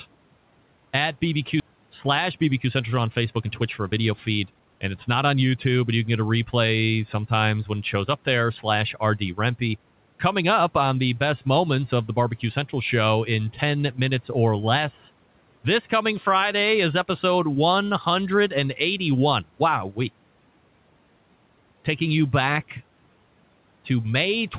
at BBQ slash BBQ Central on Facebook and Twitch for a video feed and it's not on YouTube, but you can get a replay sometimes when it shows up there, slash RD Rempy Coming up on the best moments of the Barbecue Central show in 10 minutes or less. This coming Friday is episode 181. Wow, we. Taking you back to May